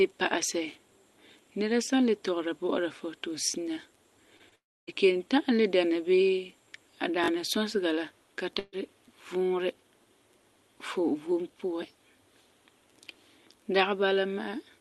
pa'asɛ, nɛra san le tɔgera bɔ'ɔra fu ti fu sina kelum ta'am le dɛna bii a daana sɔsega la ka tari vuurɛ fu vom puan. Dagi bala ma'a,